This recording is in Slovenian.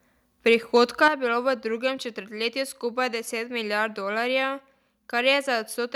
Prihodka je bilo v drugem četrtletju skupaj deset milijard dolarjev, kar je za odstotek